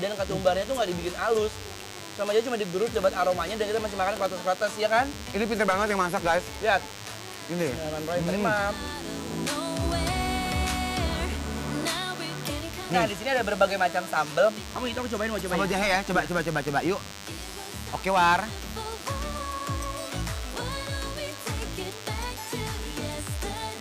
dan ketumbarnya tuh nggak dibikin halus. Sama aja cuma digerut dapat aromanya dan kita masih makan kertas-kertas ya kan? Ini pinter banget yang masak guys. Lihat. Ini. hmm. Terima. Nah, di sini ada berbagai macam sambal. Kamu itu aku cobain mau cobain. Sambal jahe ya. Coba coba coba coba yuk. Oke, War.